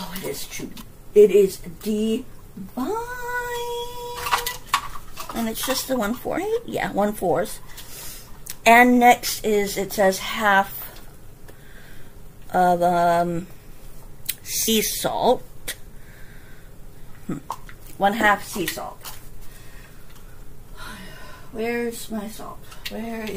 oh, it is to it is divine. And it's just the one fourth, right? Yeah, one fourth. And next is, it says half of um, sea salt. Hmm. One half sea salt. Where's my salt? Where